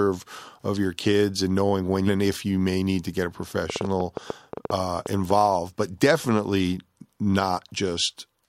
of of your kids and knowing when and if you may need to get a professional uh, involved but definitely not just